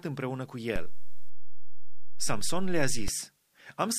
împreună cu el. Samson le-a zis, am să